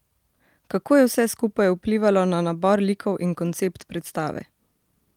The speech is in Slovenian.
Kako je vse skupaj vplivalo na nabor likov in koncept predstave?